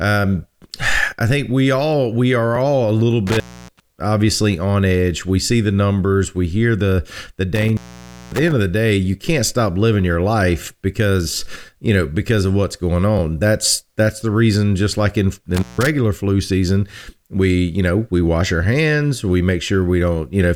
um, I think we all we are all a little obviously on edge. We see the numbers, we hear the the of the day, you can't stop living your life because you know because of what's going on. That's that's the reason. Just like in in regular flu season, we you know we wash our hands, we make sure we don't you know if